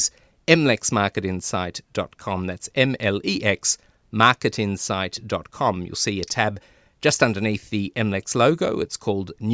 mlexmarketinsight.com. That's M L E X marketinsight.com. You'll see a tab just underneath the MLEX logo, it's called